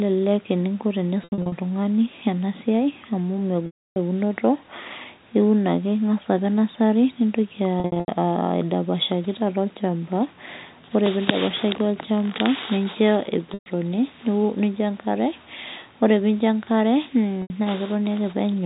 kelelek tenisum oltunkani amuu iiun ake nursury nindapashaki olchamba nincho enkare niyanyu